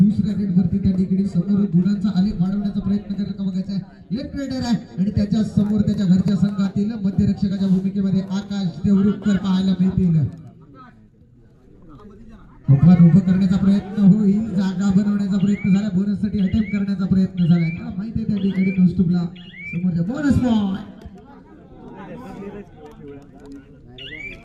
दुसऱ्या नेटवरती त्या ठिकाणी समोर गुणांचा आलेख वाढवण्याचा प्रयत्न करेल बघायचा आहे लेफ्ट रायडर आहे आणि त्याच्या समोर त्याच्या घरच्या संघातील मध्यरक्षकाच्या भूमिकेमध्ये आकाश देवरुखकर पाहायला मिळतील अपवाद उभं करण्याचा प्रयत्न होईल जागा बनवण्याचा प्रयत्न झाला बोनस साठी अटेम्प्ट करण्याचा प्रयत्न झालाय का माहिती त्या ठिकाणी कौस्तुभला समोरच्या बोनस पॉइंट